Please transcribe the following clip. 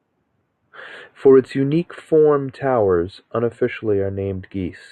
For its unique form towers unofficially are named "geese".